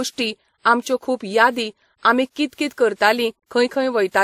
गोश्टी आमच्यो खूब यादी आमी कित कित करताली खंय खंय वयताली